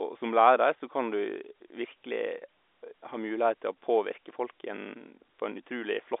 Og som lærer så kan du virkelig ha mulighet til å påvirke folk i en på en utrulig